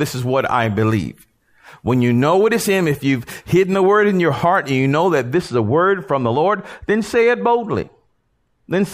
this is what I believe. When you know it is him, if you've hidden the word in your heart and you know that this is a word from the Lord, then say it boldly. Then